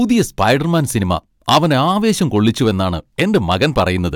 പുതിയ Spiderman cinema അവനെ ആവേശം കൊള്ളിച്ചുവെന്നാണ് എന്റെ മകൻ പറയുന്നത്.